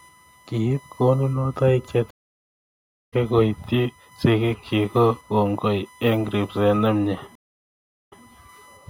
Kiip konunotoiik chechang koityi sigiikchi ko koongoi eng ribseet ne mie.